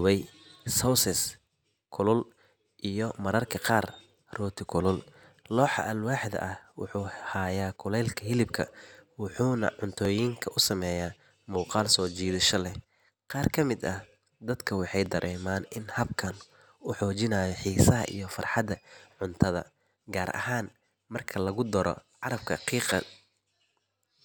iyo mararka qaar rooti, looxa wuxuu haaya kuleelka, qaabkan wuxuu xojinaaya farxada cuntada,